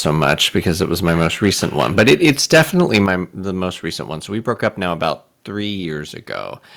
so much because it was my most recent one, but it, it's definitely my the most recent one. So we broke up now about three years ago.